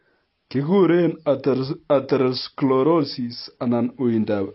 Kiguren atherosclerosis anan uindab